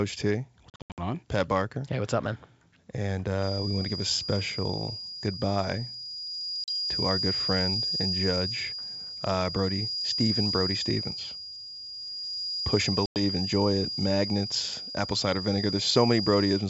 Coach T. What's going on? Pat Barker. Hey, what's up, man? And uh, we want to give a special goodbye to our good friend and judge, uh, Brody Stephen Brody Stevens. Push and believe, enjoy it. Magnets, apple cider vinegar. There's so many Brodyisms